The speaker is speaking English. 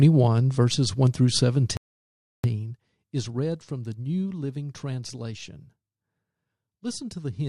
21, verses 1 through 17, is read from the New Living Translation. Listen to the